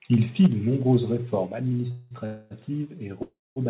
Il fit de nombreuses réformes administratives et